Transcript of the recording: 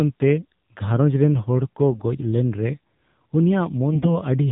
ᱛᱮ ᱜᱷᱟᱨᱚᱸᱡᱽ ᱨᱮᱱ ᱦᱚᱲ ᱠᱚ ᱜᱚᱡ ᱞᱮᱱᱨᱮ ᱩᱱᱤᱭᱟᱜ ᱢᱚᱱ ᱫᱚ ᱟᱹᱰᱤ